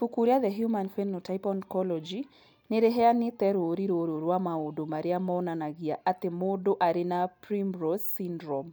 Ibuku rĩa The Human Phenotype Ontology nĩ rĩheanĩte rũũri rũrũ rwa maũndũ marĩa monanagia atĩ mũndũ arĩ na Primrose syndrome.